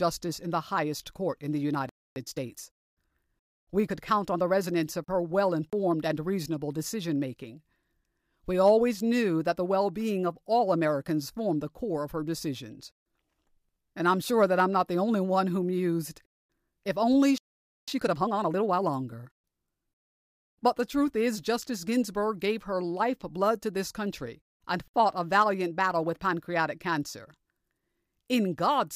justice in the highest court in the United States. We could count on the resonance of her well informed and reasonable decision making. We always knew that the well being of all Americans formed the core of her decisions. And I'm sure that I'm not the only one who mused, if only she could have hung on a little while longer. But the truth is, Justice Ginsburg gave her lifeblood to this country and fought a valiant battle with pancreatic cancer. In God's